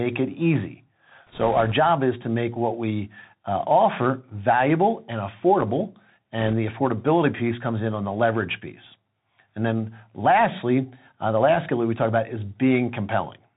it easy. So our job is to make what we uh, offer valuable and affordable, and the affordability piece comes in on the leverage piece. And then lastly, uh, the last skill that we talk about is being compelling.